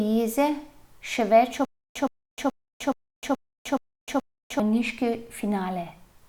jeze, še več planiški finale.